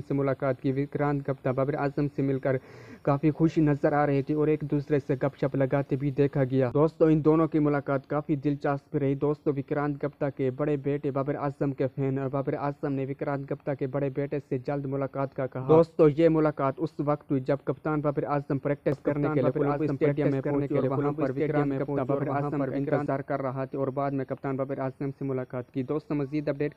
से मुलाकात की विक्रांत गप्ता बाबर आजम से मिलकर काफ़ी खुशी नजर आ रही थी और एक दूसरे से गपशप लगाते भी देखा गया दोस्तों इन दोनों की मुलाकात काफ़ी दिलचस्प रही दोस्तों विक्रांत गप्ता के बड़े बेटे बाबर आजम के फैन और बाबर आजम ने विक्रांत गप्ता के बड़े बेटे से जल्द मुलाकात का कहा दोस्तों ये मुलाकात उस वक्त हुई जब कप्तान बाबर आजम प्रैक्टिस करने के लिए कोलंबो स्टेडियम में पहुंची और वहां पर विक्रांत गप्ता बाबर आजम का इंतजार कर रहा था और बाद में कप्तान बाबर आजम से मुलाकात की दोस्तों मजीद अपडेट